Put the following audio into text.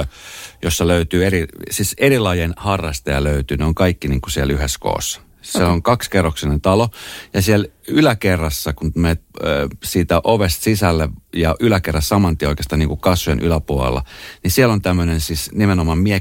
jossa löytyy eri, siis eri lajien harrastaja löytyy. Ne on kaikki niin kuin siellä yhdessä koossa. Se on kaksikerroksinen talo ja siellä yläkerrassa, kun me siitä ovesta sisälle ja yläkerrassa samantien oikeastaan niin kuin kassojen yläpuolella, niin siellä on tämmöinen siis nimenomaan